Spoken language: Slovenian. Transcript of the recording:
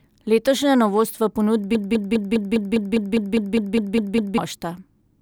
Letošnja novost v ponudbi mošta.